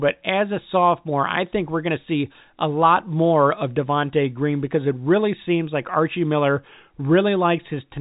But as a sophomore, I think we're going to see a lot more of Devonte Green because it really seems like Archie Miller really likes his